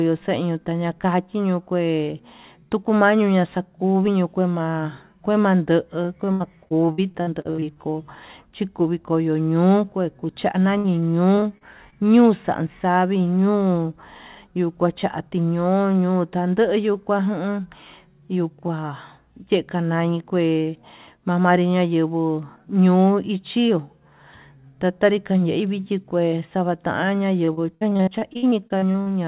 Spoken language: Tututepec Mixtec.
xeñu takachi ñuu kue tuku mayuu ñaxaku kuvii no kue ma'a kue mando'o kueman kuvii manduvi ko'o, chikuvi koyo no'o kué kuchana niño'o ñuu xanxavi ñuu ñukuachati ño'o ñoo tande yuu kuan, yuu kua yeka ñañi kué mamanri ña'a yenguo ño'o ichió tatanri kañei ichi xa'a xavata yenguo chaña chaí iñi kañunña.